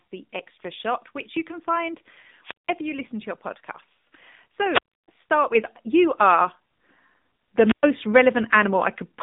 The Extra Shot, which you can find wherever you listen to your podcasts. So start with you are the most relevant animal I could